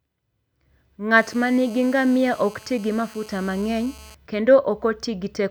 Ng'at ma nigi ngamia ok ti gi mafuta mang'eny, kendo ok oti gi teko